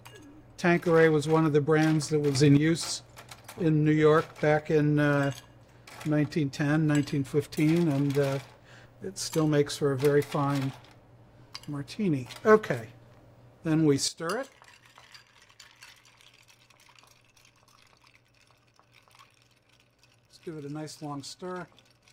Tanqueray was one of the brands that was in use in New York back in uh, 1910, 1915, and uh, it still makes for a very fine martini. Okay. Then we stir it. Let's give it a nice long stir. I'm